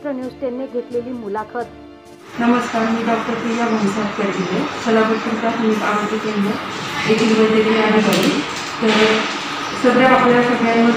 news टेनने घेतलेली मुलाखत नमस्कार मी डॉक्टर प्रिया भंसात कर्डिले सलाबतपूर प्राथमिक आरोग्य केंद्र येथील वैद्यकीय अधिकारी तर सध्या आपल्या सगळ्यांवर